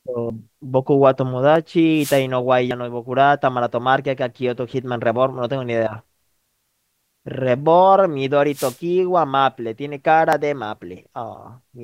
O Boku wa Tomodachi, Itai no wa Yano Bokurata, Marato Market, Kakioto Hitman Reborn, no tengo ni idea. Reborn, Midori Tokiwa, Maple. Tiene cara de Maple. Ah,